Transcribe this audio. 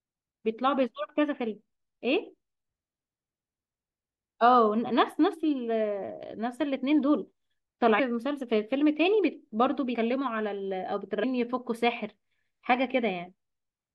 بيطلعوا بيصوروا في كذا فيلم ايه اه ن- نفس نفس ال نفس الاتنين دول طالعين في مسلسل في فيلم تاني بيت برضو بيتكلموا على ال... او طالعين يفكوا ساحر حاجة كده يعني